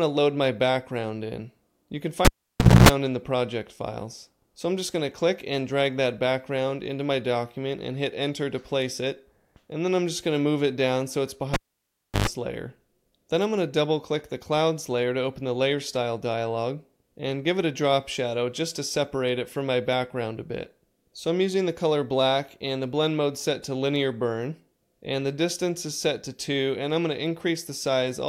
to load my background in. You can find background in the project files. So I'm just going to click and drag that background into my document and hit enter to place it. And then I'm just going to move it down so it's behind layer. Then I'm going to double click the clouds layer to open the layer style dialog and give it a drop shadow just to separate it from my background a bit. So I'm using the color black and the blend mode set to linear burn and the distance is set to 2 and I'm going to increase the size all